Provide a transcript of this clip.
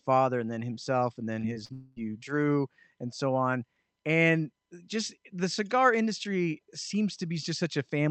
father and then himself and then his nephew Drew and so on and just the cigar industry seems to be just such a family